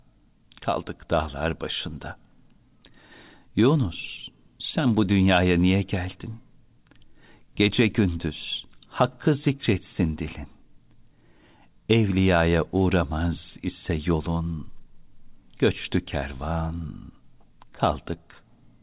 kaldık dağlar başında. Yunus, sen bu dünyaya niye geldin? Gece gündüz hakkı zikretsin dilin. Evliyaya uğramaz ise yolun, göçtü kervan, kaldık